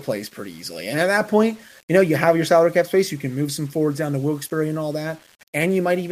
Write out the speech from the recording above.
replace pretty easily. And at that point, you know you have your salary cap space. You can move some forwards down to Wilkesbury and all that, and you might even